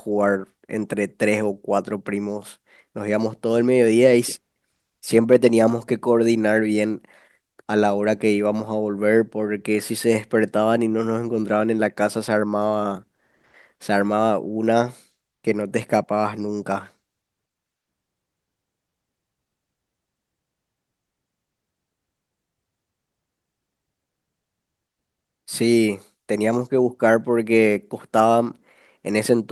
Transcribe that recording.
jugar entre tres o cuatro primos. Nos íbamos todo el mediodía y Siempre teníamos que coordinar bien a la hora que íbamos a volver, porque si se despertaban y no nos encontraban en la casa, se armaba, se armaba una que no te escapabas nunca. Sí, teníamos que buscar porque costaba, en ese